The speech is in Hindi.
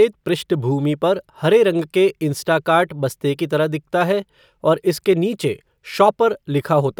पृष्ठभूमि पर हरे रंग के इंस्टाकार्ट बस्ते की तरह दिखता है और इसके नीचे "शॉपर" लिखा होता